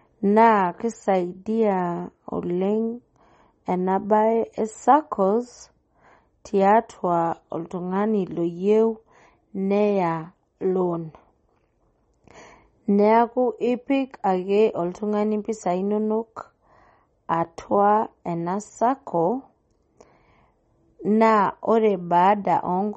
Naa kisaidia oleng enabae e SACCOs, tiatua oltung'ani loyieu neya loan. Neeku ipik ake oltung'ani mpisai nonok atua ena Sacco, naa ore baada